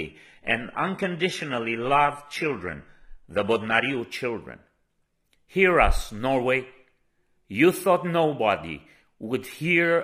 and unconditionally loved children, the Bodnariu children. Hear us, Norway. You thought nobody would hear